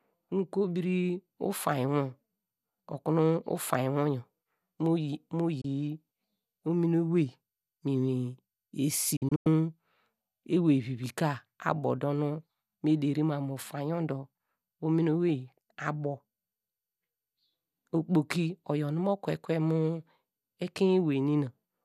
kobiri ufain wor, okunu ufain wor yor mo yi omini owey mu esi me ewey vivi ka abo dor nu mu deri mam mu ufain yor dor omini owey abo, okpoki oyor nu mo kwe kwe mu ekein ewey nina